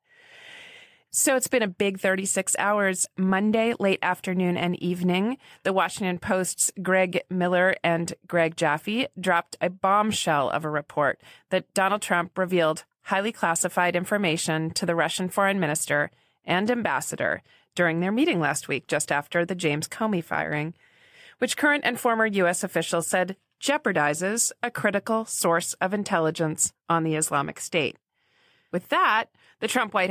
So it's been a big 36 hours Monday, late afternoon and evening. The Washington Post's Greg Miller and Greg Jaffe dropped a bombshell of a report that Donald Trump revealed highly classified information to the Russian foreign minister and ambassador during their meeting last week, just after the James Comey firing, which current and former U.S. officials said jeopardizes a critical source of intelligence on the Islamic State. With that, the Trump White